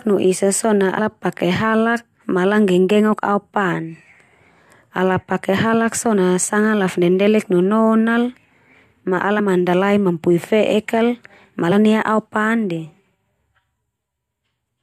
no esa so na ala pake halak, ma langgenggengok aopan. Ala pake halak so, na sanga lafandedek nonon al ma ala mandalay manupui fe'ek kal, ma lanea aopan ndia.